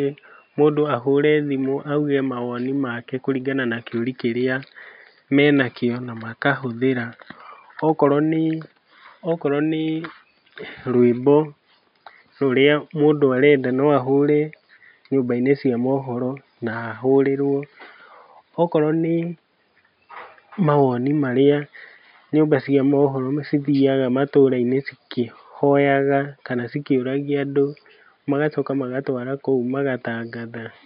mũndũ ahũre thimũ auge mawoni make kũringana na kĩũri kĩrĩa mena kĩo na makahũthĩra. Okorwo nĩ okorwo nĩ rwĩmbo rũrĩa mũndũ arenda, no ahũre nyũmba-inĩ cia mohoro na ahũrĩrwo. Okorwo nĩ mawoni marĩa nyũmba cia mohoro cithiaga matũra-inĩ cikĩhoyaga kana cikĩũragia andũ magacoka magatwara kũu magatangatha.